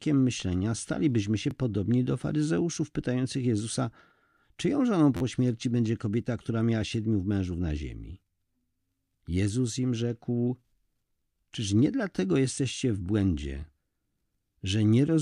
tokiem myślenia, stalibyśmy się podobni do faryzeuszów pytających Jezusa – Czyją żoną po śmierci będzie kobieta, która miała siedmiu mężów na ziemi? Jezus im rzekł, czyż nie dlatego jesteście w błędzie, że nie